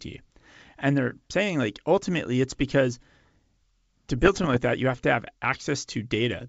And they're saying like ultimately it's because to build something like that, you have to have access to data